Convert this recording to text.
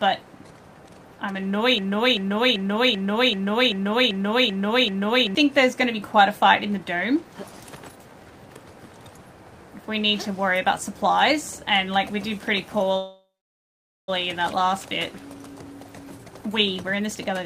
but I'm annoyed. think there's going to be quite a fight in the dome. If we need to worry about supplies, and like we did pretty poorly in that last bit. We, we're in this together